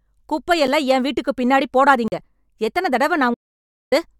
குப்பை எல்லாம் என் வீட்டுக்குப் பின்னாடி போடாதீங்க எத்தனத் தெடவ நான் சொல்றது?